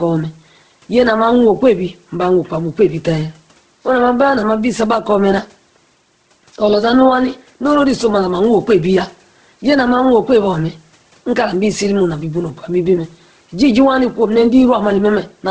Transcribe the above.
kor, meh yena ma onu okpebi, mba am-oh-okpo, ameh okpebi, tayaa, oh nam, ma ba-isiaba kor meh na, awor, olor-za waa nu waa norori isom alah, ami bamu okpebi yaa, yenaa ma amu, okpebi orr meh. Nka lami-si nu, nameh, nami ibu no-okpo amer ebi mer, jiji-waa, ni kwom, nede-hie-ruu ali mek-meh na